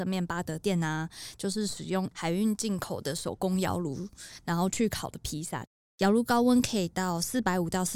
面巴德店啊，就是使用海运进口的手工窑炉，然后去烤的披萨。窑炉高温可以到四百五到四